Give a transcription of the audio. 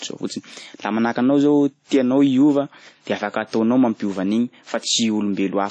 tsotr'izao fotsiny, laha manahaka anao zao tianao hiova de afaka ataonao mampiova an'igny fa tsy olombelo